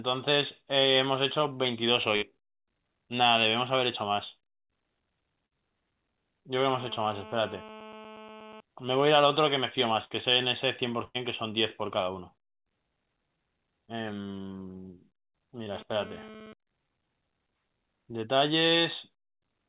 entonces eh, hemos hecho 22 hoy. Nada, debemos haber hecho más. Yo creo que hemos hecho más, espérate. Me voy a ir al otro que me fío más, que sé en ese 100% que son diez por cada uno. Em, mira, espérate. Detalles.